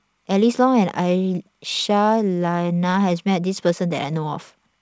Alice Ong and Aisyah Lyana has met this person that I know of